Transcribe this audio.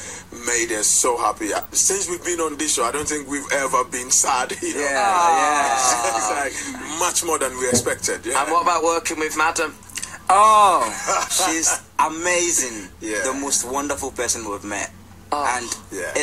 made us so happy. Uh, since we've been on this show, I don't think we've ever been sad. You know? Yeah, yeah. it's like much more than we expected. Yeah. And what about working with Madam? Oh, she's amazing. Yeah. The most wonderful person we've met. Oh. And yeah.